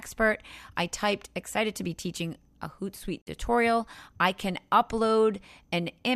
expert. I typed excited to be teaching a Hootsuite tutorial. I can upload an